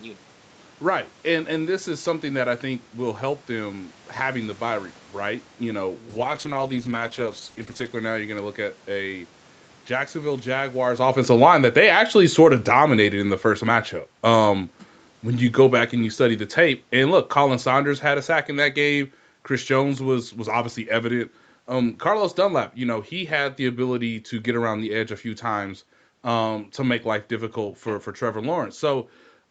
unit. Right. And and this is something that I think will help them having the bye week, right? You know, watching all these matchups, in particular now you're gonna look at a Jacksonville Jaguars offensive line that they actually sort of dominated in the first matchup. Um, when you go back and you study the tape, and look, Khalen Saunders had a sack in that game. Chris Jones was was obviously evident. Um, Carlos Dunlap, you know, he had the ability to get around the edge a few times um, to make life difficult for for Trevor Lawrence. So